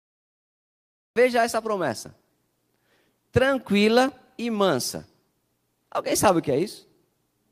vivamos veja essa promessa: tranquila e mansa. Alguém sabe o que é isso?